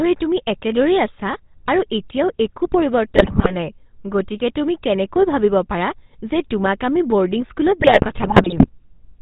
ধৰি তুমি একেদৰেই আছা আৰু এতিয়াও একো পৰিৱৰ্তন হোৱা নাই গতিকে তুমি কেনেকৈ ভাবিব পাৰা যে তোমাক আমি বৰ্ডিং স্কুলত দিয়াৰ কথা ভাবিম?